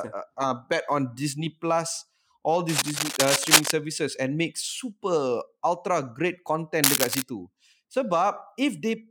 eh? uh, uh, bet on Disney Plus, all these Disney uh, streaming services, and make super ultra great content dekat situ. Sebab if they